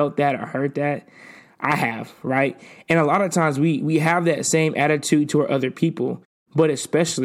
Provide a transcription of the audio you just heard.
felt that or heard that? I have, right? And a lot of times we we have that same attitude toward other people, but especially